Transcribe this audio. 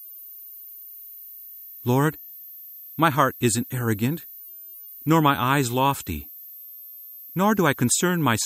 Lord, my heart isn't arrogant, nor my eyes lofty, nor do I concern